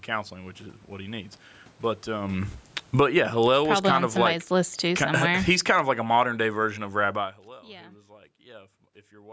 counseling, which is what he needs. But um, but yeah, Hillel was kind on of like list too kind- somewhere. he's kind of like a modern day version of Rabbi Hillel. Yeah. He was like, yeah, if, if your